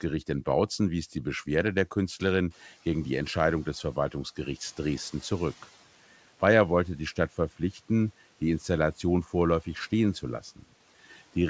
in Bautzen wies die Beschwerde der Künstlerin gegen die Entscheidung des Verwaltungsgerichts Dresden zurück. Bayer wollte die Stadt verpflichten, die Installation vorläufig stehen zu lassen. Die